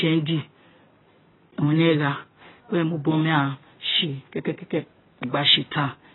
hno, ene gha, were mo bi oma ghan se kekeke aghan gba se tan